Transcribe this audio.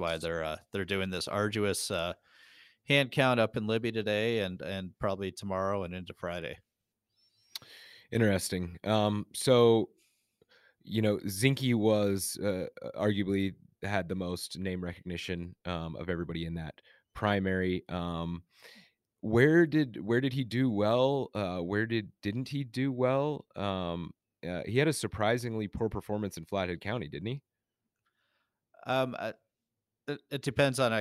why they're uh, they're doing this arduous uh, hand count up in Libby today and and probably tomorrow and into Friday. Interesting. Um, so, you know, Zinke was uh, arguably had the most name recognition um, of everybody in that primary. Um, where did where did he do well? Uh, where did didn't he do well? Um, uh, he had a surprisingly poor performance in Flathead County, didn't he? Um, it, it, depends on, I